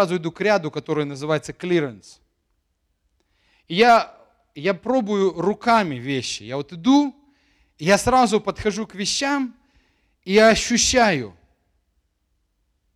иду к ряду, который называется clearance. И я, я пробую руками вещи. Я вот иду, я сразу подхожу к вещам, и я ощущаю.